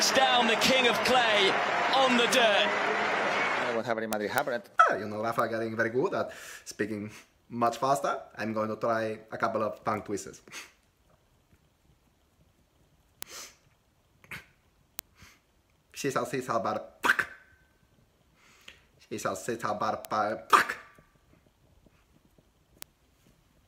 down the king of clay on the dirt. what happened in Madrid happened. Ah, you know, Rafa getting very good at speaking much faster. I'm going to try a couple of tongue twists. She's a Cesar Esaseta barbar tak.